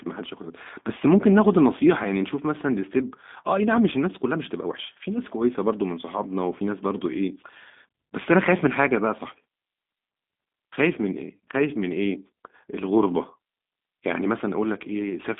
في ما حدش هياخد بإيد. بس ممكن ناخد النصيحه يعني نشوف مثلا الستيب اه اي نعم مش الناس كلها مش هتبقى وحشه في ناس كويسه برضو من صحابنا وفي ناس برضو ايه بس انا خايف من حاجه بقى صح خايف من ايه خايف من ايه الغربة يعني مثلا اقول لك ايه سافر